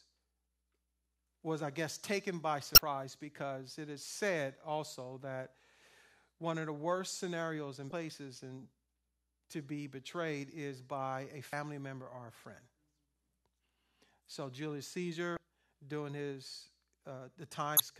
was, I guess, taken by surprise because it is said also that one of the worst scenarios and places in, to be betrayed is by a family member or a friend. So Julius Caesar, during his uh, the time his